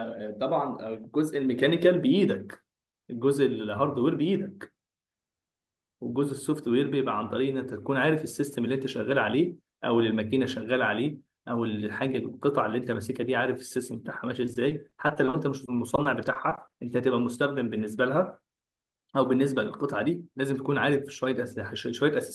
آه، طبعا الجزء الميكانيكال بايدك الجزء الهاردوير بايدك والجزء السوفت وير بيبقى عن طريق ان انت تكون عارف السيستم اللي انت شغال عليه او اللي الماكينه شغاله عليه او الحاجه القطع اللي انت ماسكها دي عارف السيستم بتاعها ماشي ازاي حتى لو انت مش المصنع بتاعها انت هتبقى مستخدم بالنسبه لها او بالنسبه للقطعه دي لازم تكون عارف شويه أس... شويه